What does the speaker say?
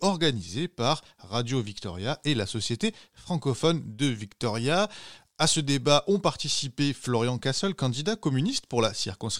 organisé par Radio Victoria et la Société francophone de Victoria. À ce débat ont participé Florian Castle, candidat communiste pour la circonscription